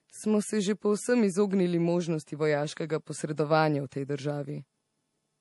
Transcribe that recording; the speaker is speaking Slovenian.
Smo se že povsem izognili možnosti vojaškega posredovanja v tej državi?